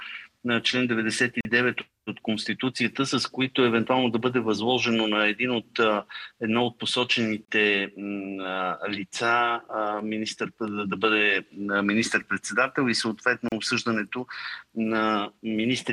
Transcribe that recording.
на член 99 от Конституцията, с които евентуално да бъде възложено на един от, едно от посочените лица министър, да бъде министър-председател и съответно обсъждането на министрите,